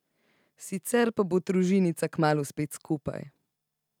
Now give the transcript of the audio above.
Sicer pa bo družinica kmalu spet skupaj.